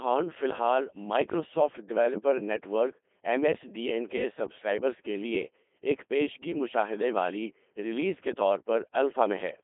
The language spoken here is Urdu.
ہارن فی الحال Microsoft developer network M S D N کے سبسکرائبرز کے لیے ایک پیشگی مشاہدہ والی ریلیز کے طور پر الفا میں ہے.